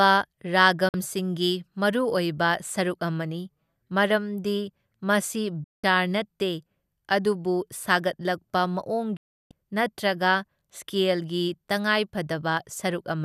ꯔꯥꯒꯝꯁꯤꯡꯒꯤ ꯃꯔꯨꯑꯣꯏꯕ ꯁꯔꯨꯛ ꯑꯃꯅꯤ, ꯃꯔꯝꯗꯤ ꯃꯁꯤ ꯕꯤꯆꯥꯔ ꯅꯠꯇꯦ ꯑꯗꯨꯕꯨ ꯁꯥꯒꯠꯂꯛꯄ ꯃꯑꯣꯡꯒꯤ ꯅꯠꯇ꯭ꯔꯒ ꯁ꯭ꯀꯦꯜꯒꯤ ꯇꯉꯥꯏ ꯐꯗꯕ ꯁꯔꯨꯛ